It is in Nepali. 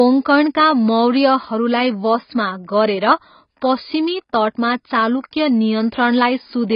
कोङ्कणका मौर्यहरूलाई वशमा गरेर पश्चिमी तटमा चालुक्य नियन्त्रणलाई सुदृढ